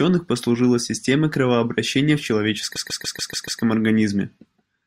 учёных послужила система кровообращения в человеческом организме.